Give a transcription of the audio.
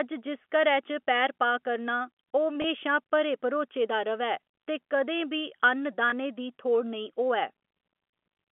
अज्ज जिस घरै च पैर पा करनां, ओह्‌‌ म्हेशां भरे भरोचे दा र'वै ते कदें बी अन्न दाने दी थोड़ नेईं होऐ।